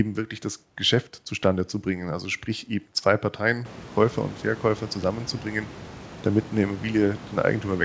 eben wirklich das Geschäft zustande zu bringen. Also sprich eben zwei Parteien, Käufer und Verkäufer zusammenzubringen, damit eine Immobilie den Eigentümer